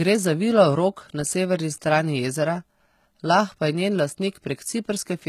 Gre za vilo Rog na severni strani jezera, Lah pa je njen lastnik prek ciprske